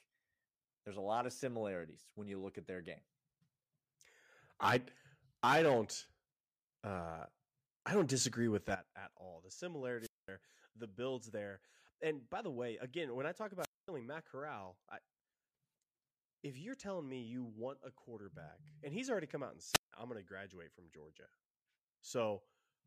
there's a lot of similarities when you look at their game. I, I don't, uh, I don't disagree with that at all. The similarities there, the builds there. And by the way, again, when I talk about ceiling Matt Corral, I, if you're telling me you want a quarterback, and he's already come out and said, I'm going to graduate from Georgia. So,